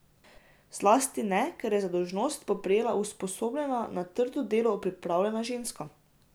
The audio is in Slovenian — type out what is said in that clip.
Zlasti ne, ker je za dolžnost poprijela usposobljena, na trdo delo pripravljena ženska.